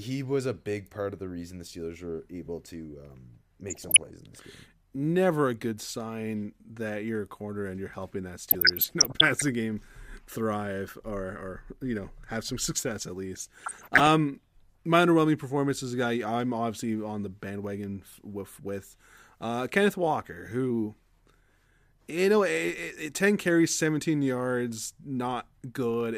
he was a big part of the reason the Steelers were able to um, make some plays in this game. Never a good sign that you're a corner and you're helping that Steelers, you know, the game thrive or or you know have some success at least. Um, my underwhelming performance is a guy I'm obviously on the bandwagon with with uh, Kenneth Walker, who you know, it, it, 10 carries, 17 yards, not good.